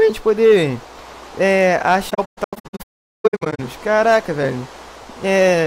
gente poder... É, achar o portal do fim depois, mano. Caraca, velho. É,